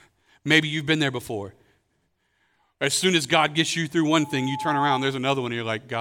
Maybe you've been there before. As soon as God gets you through one thing, you turn around, there's another one, and you're like,